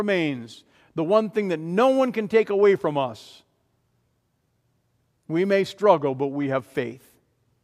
remains the one thing that no one can take away from us. We may struggle, but we have faith.